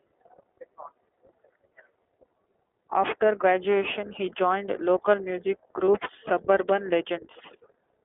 After graduation, he joined local music group Suburban Legends.